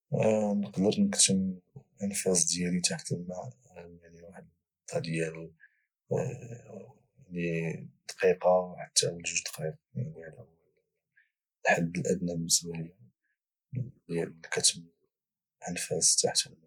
نقدر نكتم الانفاس ديالي تحت الماء يعني واحد المده ديال الدقيقه حتى ل 2 دقائق يعني هذا هو الحد الادنى بالنسبه ليا ديال كتم الانفاس تحت الماء